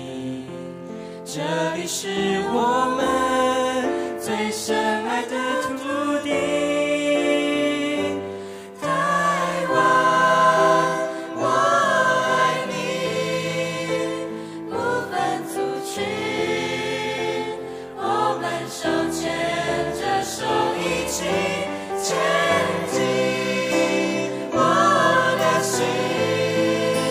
这里是我们最深爱的土地，台湾，我爱你，不分族群，我们手牵着手一起。